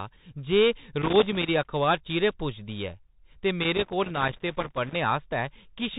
जे रोज मेरी अखबार चिरें पुजदी ऐ, ते मेरे कोल नाश्ते पर पढ़ने आस्तै किश